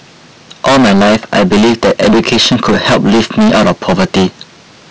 all my life I believed that education could help lift me out of poverty